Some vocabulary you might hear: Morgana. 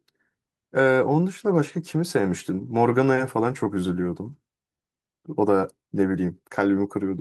Ee, onun dışında başka kimi sevmiştim? Morgana'ya falan çok üzülüyordum. O da ne bileyim kalbimi kırıyordu.